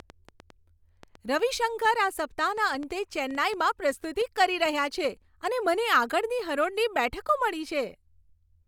રવિશંકર આ સપ્તાહના અંતે ચેન્નાઈમાં પ્રસ્તુતિ કરી રહ્યા છે અને મને આગળની હરોળની બેઠકો મળી છે!